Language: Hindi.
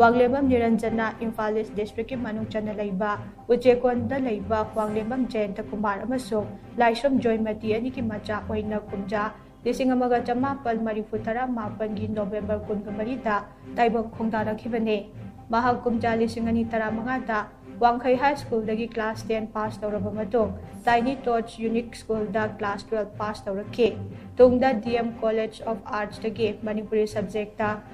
वांगलेबम निरंजना इंफालिस डिस्ट्रिक्ट के मनुक चन लैबा उचेकोंद लैबा वांगलेबम जयंत कुमार अमसो लाइसम जॉयमती अनि की मचा ओइना कुमजा लिसिंग अमगा चमापल मरीफुतरा मापन गी नोवेंबर कुनगमरीदा ताइबो खोंदा रखिबने ꯃꯍꯥꯛ ꯀꯨꯝꯖꯥ ꯂꯤꯁꯤꯡ ꯑꯅꯤ ꯇꯔꯥꯃꯉꯥꯗ Wangkhei high school class ten pass तौरब tiny tots unique school class twelve pass तौरके तुंग M college of arts Manipuri subject